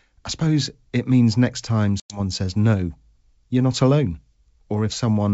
I suppose it means next time someone says no, you're not alone or if someone